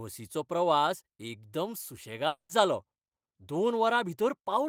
बसीचो प्रवास एकदम सुशेगाद जालो, दोन वरां भितर पावलों